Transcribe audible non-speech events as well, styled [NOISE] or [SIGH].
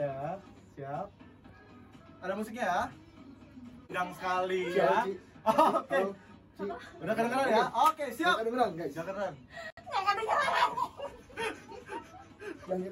ya. Siap. Ada musiknya ya? Sedang sekali ya. [LAUGHS] Oke. Apa? Udah kedengeran ya? Oke, siap. Udah kedengeran, guys. Udah kedengeran. Enggak kedengeran. Jangan